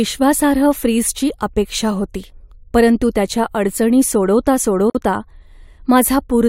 विश्वासार्ह फ्रीजची अपेक्षा होती, परंतु त्याच्या अडचणी सोडवता सोडवता माझा